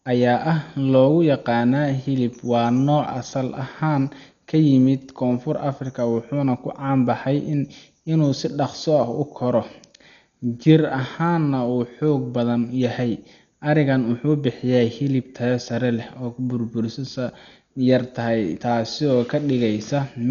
aya ah logu yaqana hilib wa nooc asal ahan kayimid konfur africa wuxuna ku caan baxay inu si daqso ah ukoroh jir ahan na wuu xogbadan yahay ariga wuxu bixiya hilib tayo sare leh oo kubur burisidisu yar tahay tasi oo kadigesa